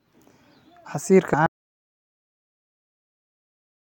Casiirka macaanku